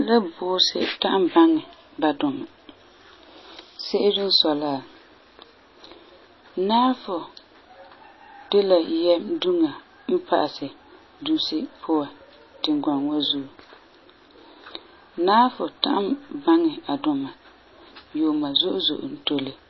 la buusi ta'am baŋɛ ba duma. Se'ere n sɔi la, naafɔ de la yɛm duŋa n pa'asɛ dusi puan tingɔgɔ wa zuo. Naafɔ ta'am baŋɛ a duma, yuuma zo'e zo'e n tole.